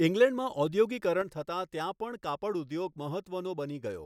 ઈંગ્લેન્ડમાં ઔધોગિકરણ થતા ત્યાં પણ કાપડઉધોગ મહત્ત્વનો બની ગયો.